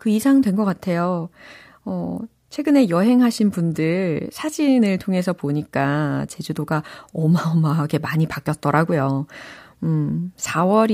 그 이상 된 것 같아요. 어, 최근에 여행하신 분들 사진을 통해서 보니까 제주도가 어마어마하게 많이 바뀌었더라고요. 음,